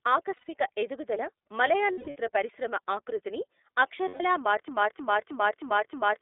ఆకస్మిక ఎదుగుదల మలయాళ చిత్ర పరిశ్రమ ఆకృతిని అక్షరాలా మార్చే